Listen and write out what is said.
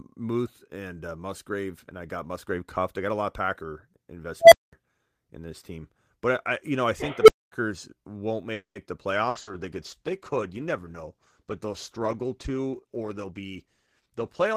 Muth and uh, Musgrave, and I got Musgrave cuffed. I got a lot of Packer investment here in this team. But I, you know, I think the Packers won't make the playoffs, or they could, they could. You never know, but they'll struggle to, or they'll be, they'll play